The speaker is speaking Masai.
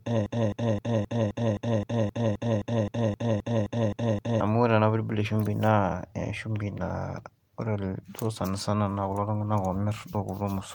amu ore ena pirbil eshumpi naa eshumoi naa ore duo sanisana naa kulo tunganak oomir kulo mosor,